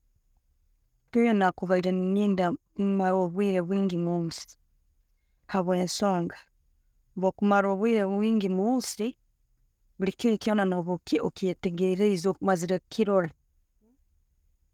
nakubaire nenyenda mara obwire bwingi munsi habwesonga, bwokumara obwire bwingi munsi bulikimu kyona no'ba okyetegereize omazire kirora.